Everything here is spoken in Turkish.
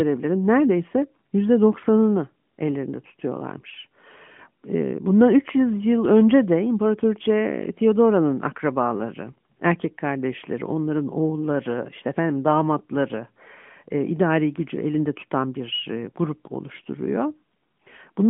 görevlerin neredeyse %90'ını ellerinde tutuyorlarmış. E, bundan 300 yıl önce de İmparatoriçe Theodora'nın akrabaları, erkek kardeşleri, onların oğulları, işte efendim damatları idari gücü elinde tutan bir grup oluşturuyor. Bunlar